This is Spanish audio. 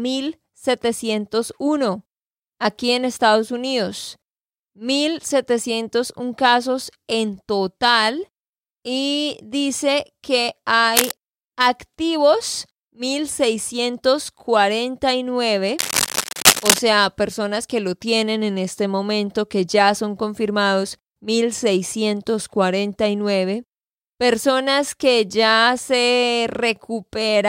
1.701 aquí en Estados Unidos. 1.701 casos en total y dice que hay activos 1649, o sea, personas que lo tienen en este momento, que ya son confirmados, 1649. Personas que ya se recuperaron